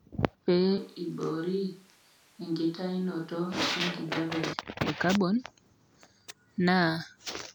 pee eiboori enkitayunoto e enkijape kabon, naa